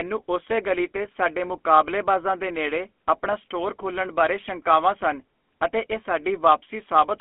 ਮੈਨੂੰ ਉਸੇ ਗਲੀ 'ਤੇ ਸਾਡੇ ਮੁਕਾਬਲੇਬਾਜ਼ਾਂ ਦੇ ਨੇੜੇ ਆਪਣਾ ਸਟੋਰ ਖੋਲ੍ਹਣ ਬਾਰੇ ਸ਼ੰਕਾਵਾਂ ਸਨ ਅਤੇ ਇਹ ਸਾਡੀ ਵਾਪਸੀ ਸਾਬਤ